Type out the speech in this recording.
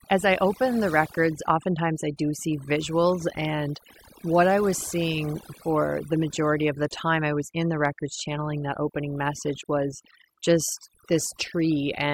as I open the records, oftentimes I do see visuals and what I was seeing for the majority of the time I was in the records channeling that opening message was just this tree